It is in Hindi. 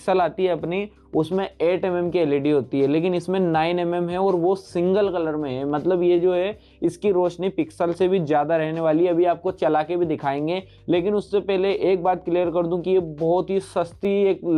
पिक्सल आती है अपनी उसमें 8 एम mm की एलईडी e होती है लेकिन इसमें 9 एम mm है और वो सिंगल कलर में है मतलब ये जो है इसकी रोशनी पिक्सल से भी ज़्यादा रहने वाली है अभी आपको चला के भी दिखाएंगे लेकिन उससे पहले एक बात क्लियर कर दूँ कि ये बहुत ही सस्ती एक